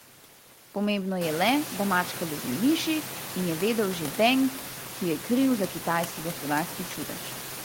Pomembno je le, da mačka lovi miši, je vedel že Deng, ki je kriv za kitajski gospodarski čudež.